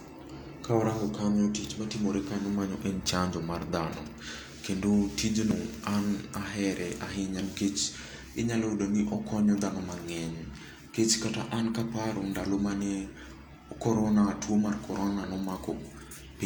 Kawarango kanyo tich matimore kanyo mano en chanjo mar dhano. Kendo tij no an ahere ahinya nikech inyalo yudo ni okonyo dhano mang'eny. Nikech kata an kaparo ndalo mane korona, tuo mar korona nomako